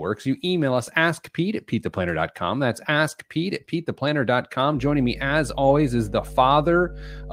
works. You email us ask Pete at PeteThePlanner.com. That's ask Pete at PeteThePlanner.com. Joining me as always is the father of